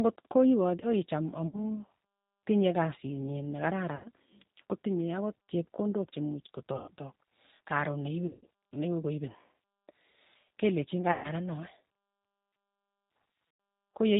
ng'ot ko iwat akoi icham amu tinye kasit nyin nekararan, kotinye akot chepkondok chemuuch kotaretok karoon ne iwee, ne iwe koipin, kelechin kararan noe, koyeiwe